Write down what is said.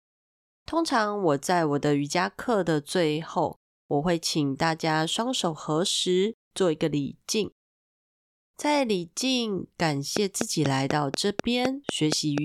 通常我在我的瑜伽课的最后，我会请大家双手合十，做一个礼敬。在礼敬，感谢自己来到这边学习瑜